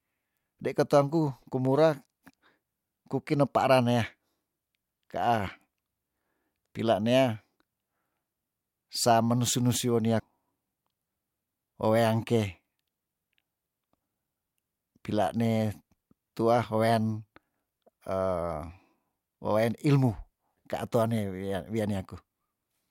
ndei ketengku kumura kukinep paaran nea kaa pila nea sa menusu nusui woni weweangke pila ne tuah wean wewean ilmu kaato aneya wia wia ni aku